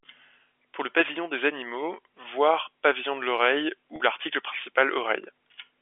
Pour le pavillon des animaux, voir Pavillon de l'oreille ou l'article principal Oreille.